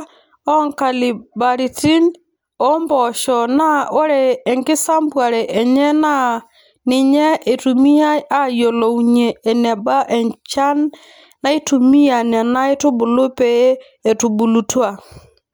oonkabilaritin oo mpoosho naa ore enkisambuare enye naa ninye eitumiyai aayiolounyie eneba enchan naitumiya Nena aitubulu pee etubulutwa.